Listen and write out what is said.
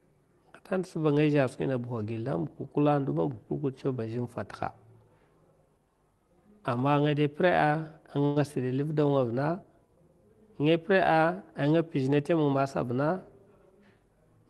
katata nanb nga zha skwi na buha sldam, killa ningab kulukul tsaw ba azha inta in fatihada’a, amma nga da pir’a, a nga sa liv daw nga a vina nga pira’a, a nga pizhna tamnga a vina